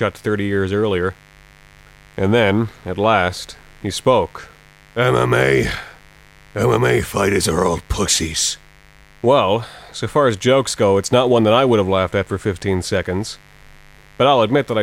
shut 30 years earlier. And then, at last, he spoke. MMA. MMA fighters are all pussies. Well, so far as jokes go, it's not one that I would have laughed at for 15 seconds. But I'll admit that I